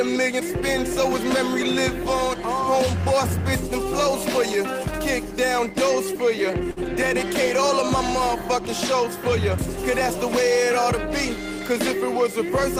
a million spins so his memory live on. Homeboy spits them flows for you. Kick down doors for you. Dedicate all of my motherfucking shows for you. Cause that's the way it ought to be. Cause if it was a verse,